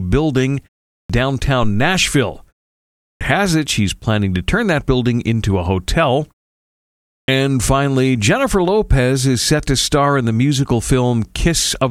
building downtown Nashville. has it she's planning to turn that building into a hotel. And finally, Jennifer Lopez is set to star in the musical film Kiss of